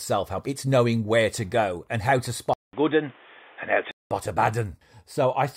self help, it's knowing where to go and how to spot a good un and how to spot a bad un. So I